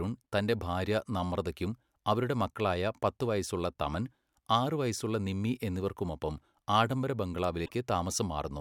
തന്റെ ഭാര്യ നമ്രതയ്ക്കും അവരുടെ മക്കളായ പത്ത് വയസ്സുള്ള തമൻ, ആറ് വയസ്സുള്ള നിമ്മി എന്നിവർക്കുമൊപ്പം ആഡംബര ബംഗ്ലാവിലേക്ക് താമസം മാറുന്നു.